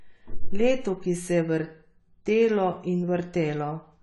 Leto, ki se je vrtelo in vrtelo.